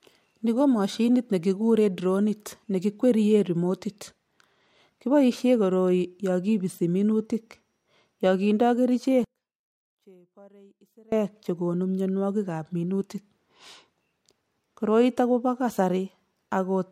Ni ko mashinit ne kikure dronit nekikwerie rimotit, kiboisie koroi yo kipisi minutik, yo kindoi kerichek chebore isirek che konu mionwogikab minutik. Koroitok kobo kasari ak